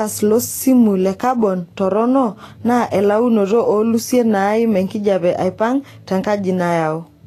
losimu le kabon toronok naa elaunoto oolusien naaim enkijiepe aipang tenkaji nayau.